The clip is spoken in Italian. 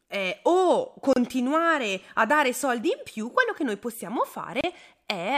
eh, o continuare a dare soldi in più, quello che noi possiamo fare è